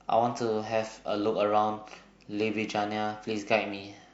I want to Have A Look around Ljubljana Please Guide Me